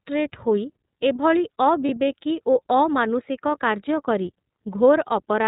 ହୋଇ, ଏଭଳି ଅବିବେକୀ ଓ ଅମାନୁଷିକ କାର୍ଯ୍ୟକରି, ଘୋର୍ ଅପରାଧ